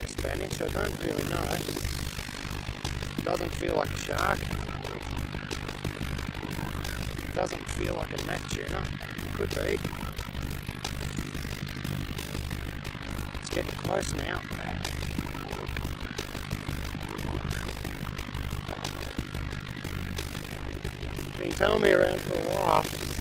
a Spanish, I don't really know. Doesn't feel like a shark. Doesn't feel like a mack tuna. Could be. It's getting close now. Been telling me around for a while.